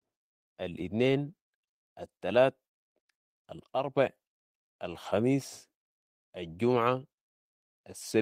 الاثنين، التلات، الأربع، الخميس، الجمعة، السبت،